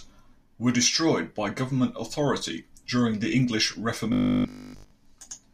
were destroyed by government authority during the English Reformation.